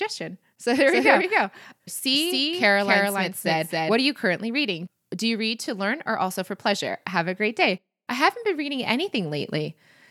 suggestion. So there we go. See, Caroline Smith said, What are you currently reading? Do you read to learn or also for pleasure? Have a great day. I haven't been reading anything lately.